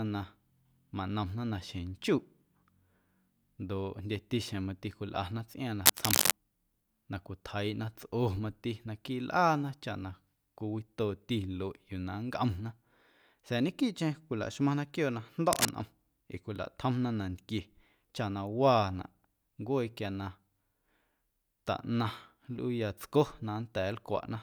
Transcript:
na manomna na xjeⁿnchuꞌ ndoꞌ jndyetixjeⁿ mati cwilꞌana tsꞌiaaⁿ natsjom na cwitjiiꞌna tsꞌo mati naquiiꞌ lꞌaana chaꞌ na cwiwitooti lueꞌ yuu na nncꞌomna sa̱a̱ ñequiiꞌcheⁿ cwilaxmaⁿna quiooꞌ na jndo̱ꞌ nꞌom ee cwilatjomna nantquie chaꞌ na waanaꞌ ncuee quia na taꞌnaⁿ nlꞌuuya tsco na nnda̱a̱ nlcwaꞌna